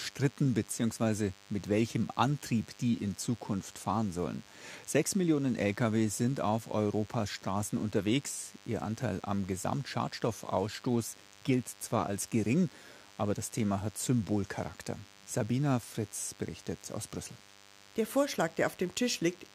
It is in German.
gestritten, beziehungsweise mit welchem Antrieb die in Zukunft fahren sollen. Sechs Millionen Lkw sind auf Europas Straßen unterwegs. Ihr Anteil am Gesamtschadstoffausstoß gilt zwar als gering, aber das Thema hat Symbolcharakter. Sabina Fritz berichtet aus Brüssel. Der Vorschlag, der auf dem Tisch liegt,